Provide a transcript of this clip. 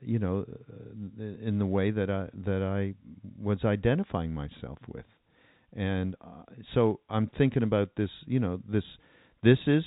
you know, uh, in the way that I that I was identifying myself with, and uh, so I'm thinking about this. You know, this this is